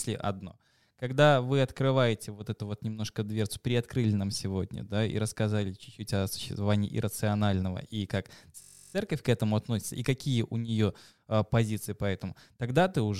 одно когда вы открываете вот эту вот немножко дверцу, приоткрыли нам сегодня, да, и рассказали чуть-чуть о существовании иррационального, и как церковь к этому относится, и какие у нее э, позиции по этому, тогда ты уже